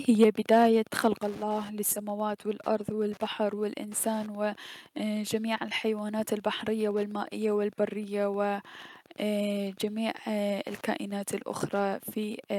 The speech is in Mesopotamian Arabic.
هي بداية خلق الله لسماوات و الأرض و البحر و الأنسان و جميع الحيوانات البحرية و المائية و البرية و جميع اي- الكائنات الأخرى في